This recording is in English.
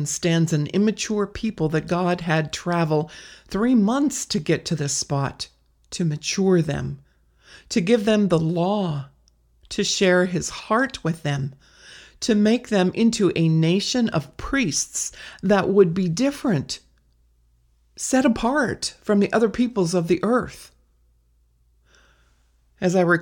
stands an immature people that God had travel three months to get to this spot, to mature them, to give them the law, to share his heart with them, to make them into a nation of priests that would be different, set apart from the other peoples of the earth. As I